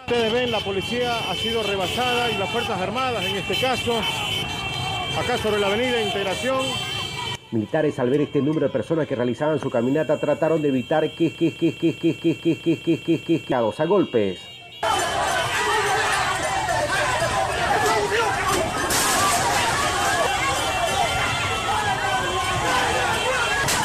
Ustedes ven, la policía ha sido rebasada y las Fuerzas Armadas, en este caso, acá sobre la avenida Integración. Militares al ver este número de personas que realizaban su caminata trataron de evitar que estos atacados a golpes.